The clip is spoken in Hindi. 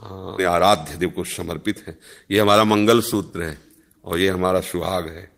हाँ आराध्य देव को समर्पित हैं ये हमारा मंगल सूत्र है और ये हमारा सुहाग है